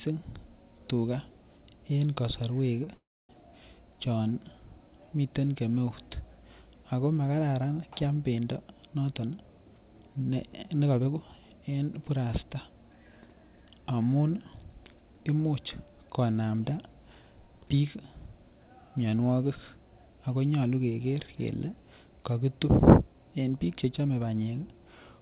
mising tuka eng kosorwek chon miten kemeut ako makararan kiam pendo noton nekapeku en kurasta amun imuch konamda biik mionwokik akonyolu keker kele kakitup en biik chechomei panyek